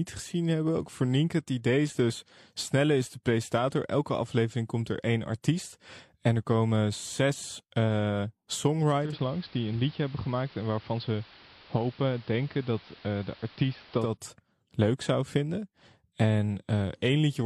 gezien hebben, ook voor Nienke, het idee is dus... Snelle is de presentator. Elke aflevering komt er één artiest. En er komen zes eh, songwriters langs die een liedje hebben gemaakt... en waarvan ze hopen, denken dat eh, de artiest dat leuk zou vinden. En één liedje